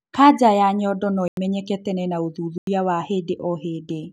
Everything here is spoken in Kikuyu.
Kaja ya nyondo noĩmenyeke tene na ũthuthurĩa wa hĩndĩ o hĩndĩ